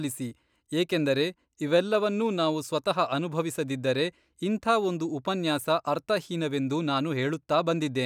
ಆಲಿಸಿ, ಏಕೆಂದರೆ ಇವೆಲ್ಲವನ್ನೂ ನಾವು ಸ್ವತಃ ಅನುಭವಿಸದಿದ್ದರೆ, ಇಂಥ ಒಂದು ಉಪನ್ಯಾಸ ಅರ್ಥಹೀನವೆಂದು ನಾನು ಹೇಳುತ್ತಾ ಬಂದಿದ್ದೇನೆ.